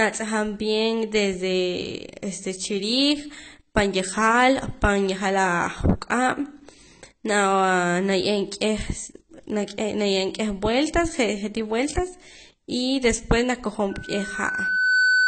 natz'ajam bien desde este chiriij pan yejaal pan yejaal aju' q'ab' naa naye'em k'eh je' naye'em k'eh vueltas je'tii vueltas y después nakojom k'eh ha'